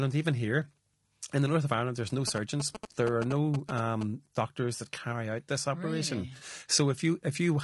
even here, in the north of Ireland, there's no surgeons. There are no um, doctors that carry out this operation. Really? So if you if you